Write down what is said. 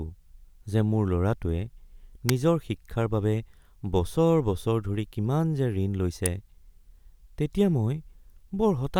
যে মোৰ ল’ৰাটোৱে নিজৰ শিক্ষাৰ বাবে বছৰ বছৰ ধৰি কিমান যে ঋণ লৈছে তেতিয়া মই বৰ হতাশ